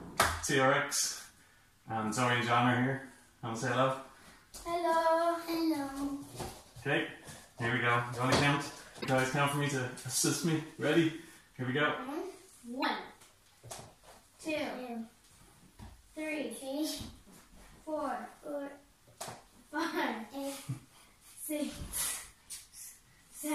TRX and Zoe and John are here. Want to say hello? Hello. Hello. Okay, here we go. You want to count? guys count for me to assist me. Ready? Here we go. Mm-hmm. One, two, three, four, five, six,